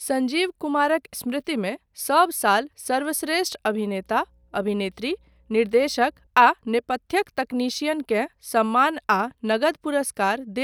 संजीव कुमारक स्मृतिमे सब साल सर्वश्रेष्ठ अभिनेता, अभिनेत्री, निर्देशक आ नेपथ्यक तकनीशियन केँ सम्मान आ नगद पुरस्कार